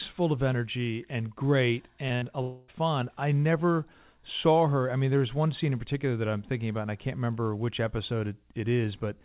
full of energy and great and a fun. I never saw her. I mean, there was one scene in particular that I'm thinking about, and I can't remember which episode it, it is, but